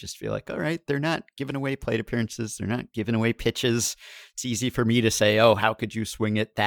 just feel like, all right, they're not giving away plate appearances. They're not giving away pitches. It's easy for me to say, oh, how could you swing at